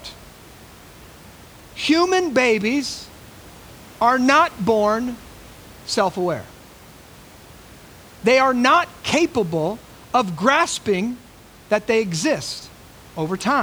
Human babies are not born self aware. They are not capable of grasping that they exist over time.